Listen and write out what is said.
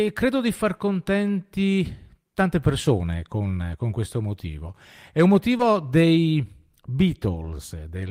credo di far contenti tante persone con, con questo motivo è un motivo dei Beatles